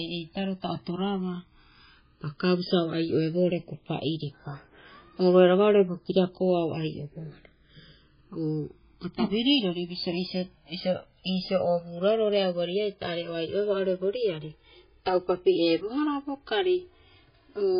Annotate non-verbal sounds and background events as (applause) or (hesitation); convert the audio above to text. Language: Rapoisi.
eitaroo ta o torabaa. Pakaabu sa o ai'oeboo oo'ore kupa'iripa. Oru oira roga'a oo'ore bo kirako'o a o'aibohara. Bo tabirirori bisio iisio bisio iisio oobuuroeaa roo'ore aubaria'ita are o ai'oebaa oo'ore bo riari, ta upa pi'eebohara bo kari. (hesitation)